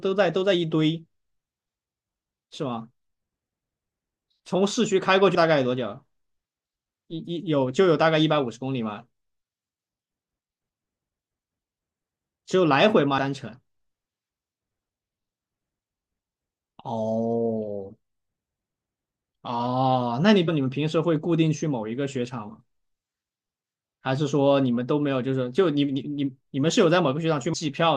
都在都在一堆，是吗？从市区开过去大概有多久？一一有就有大概一百五十公里嘛，只有来回吗？单程？哦哦，那你比你们平时会固定去某一个雪场吗？还是说你们都没有？就是就你你你你们是有在某个雪场去季票